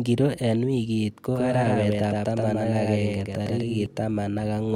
ngiro eng wiikit ko arawetab taman ak agenge tarik taman ak angwan